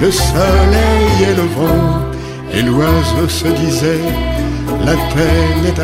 le soleil et le vent. Et l'oiseau se disait, la terre n'est à